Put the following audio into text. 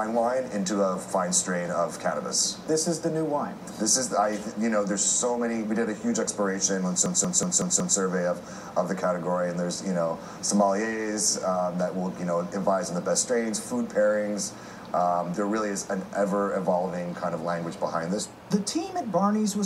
wine into a fine strain of cannabis. This is the new wine. This is, I, you know, there's so many. We did a huge exploration and survey of, of the category, and there's, you know, sommeliers um, that will, you know, advise on the best strains, food pairings, um, there really is an ever evolving kind of language behind this. The team at Barney's was